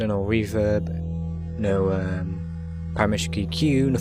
reverb, no um, parametric EQ,